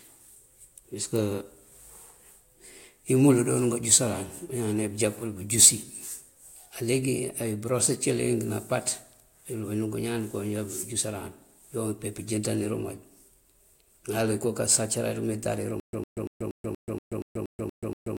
Pasëk imul joonú kanjúsëran. Bañaan ne bujá pël pënjúsi. Á leegi, ay bëros cëlink ná pat joon bëroŋ bañaan ndëënjúsëran joonëroŋ umpe pëënjënţan irúmaj. Aŋal ko kásacara dí wumetari irúmaj